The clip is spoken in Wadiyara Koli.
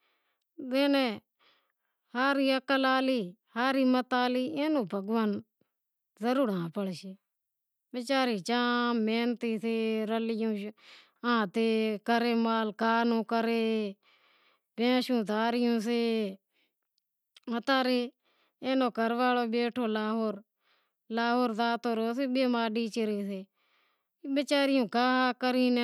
اینی ہاری وقل آلی ایم روں بھگواں ضرور ہانبھڑشے وچاریوں گاہ کری